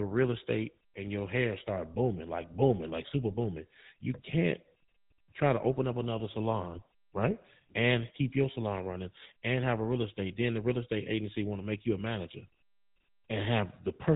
real estate and your hair start booming, like booming, like super booming, you can't try to open up another salon right? And keep your salon running and have a real estate. Then the real estate agency want to make you a manager and have the perfect